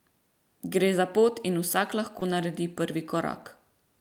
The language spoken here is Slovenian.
Gre za pot in vsak lahko naredi prvi korak.